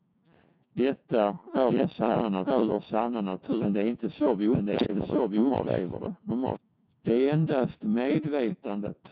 Detta är vår sanna natur, men det är inte så vi upplever det normalt. Det är endast medvetandet